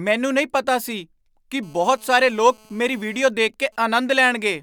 ਮੈਨੂੰ ਪਤਾ ਨਹੀਂ ਸੀ ਕਿ ਬਹੁਤ ਸਾਰੇ ਲੋਕ ਮੇਰੀ ਵੀਡੀਓ ਦੇਖ ਕੇ ਆਨੰਦ ਲੈਣਗੇ!